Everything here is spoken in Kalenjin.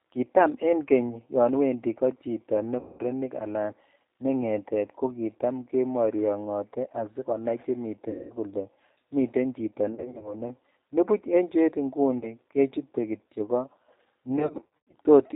kitap en keny yon wendi ko chito ne murenik alan ne ngetet ko ktam kemoryonyote kepindi asikonai nemiten kole mite chito nenyon nibuch chueb inguni kechute kityok kotot